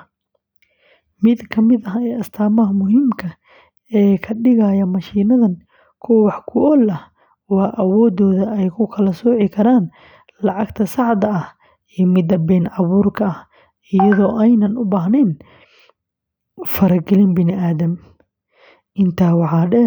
Mid ka mid ah astaamaha muhiimka ah ee ka dhigaya mashiinnadan kuwo wax ku ool ah waa awooddooda ay ku kala sooci karaan lacagta saxda ah iyo midda been abuurka ah iyadoo aanay u baahnayn faragelin bini’aadam. Intaa waxaa dheer,